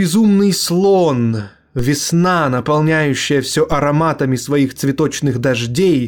безумный слон, весна, наполняющая все ароматами своих цветочных дождей,